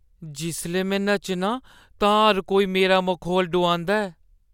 जिसलै में नच्चनां तां हर कोई मेरा मखौल डोआंदा ऐ।